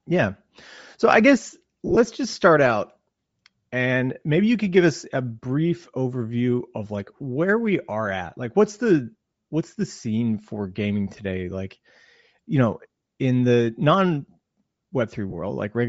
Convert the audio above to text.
Yeah, so I guess let's just start out and maybe you could give us a brief overview of like where we are at like what's the what's the scene for gaming today like you know in the non web3 world like regular